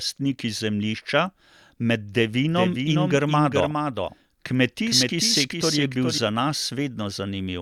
lastniki zemljišča med Devinom in Grmado: "Kmetijski sektor je bil za nas vedno zanimiv.